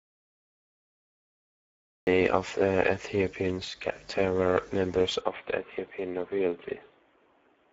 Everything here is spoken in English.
of the Ethiopians kept there were members of the Ethiopian nobility.